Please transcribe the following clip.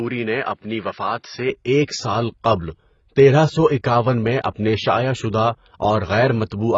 نوری نے اپنی وفات سے ایک سال قبل تیرہ سو اکاون میں اپنے شائع شدہ اور غیر مطبوعہ